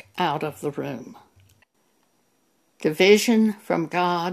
out of the room. The vision from God